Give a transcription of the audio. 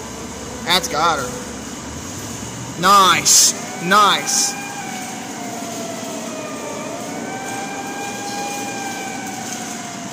That's got her. Nice. Nice.